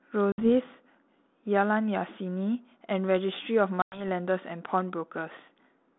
Rosyth Jalan Yasin and Registry of Moneylenders and Pawnbrokers